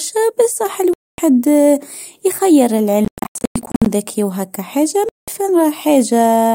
بنشرح لواحد يخير العلم احسن يكون ذكي وهكا حاجة اما الفم حاجة